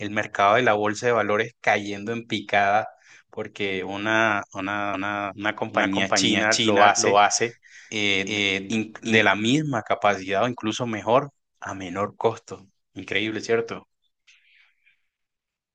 el mercado de la bolsa de valores cayendo en picada? Porque una, una, una compañía china lo hace eh, in- de la misma capacidad o incluso mejor a menor costo. Increíble, ¿cierto?